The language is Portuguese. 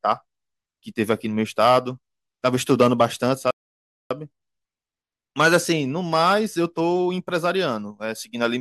que teve aqui no meu estado. Tava estudando bastante, sabe? Mas assim, no mais, eu tô empresariando, é, seguindo ali